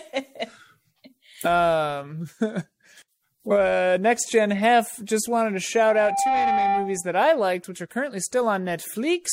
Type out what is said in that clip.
um, well, uh, next gen Hef just wanted to shout out two anime movies that I liked, which are currently still on Netflix: